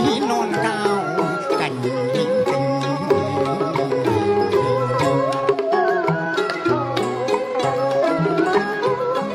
non cao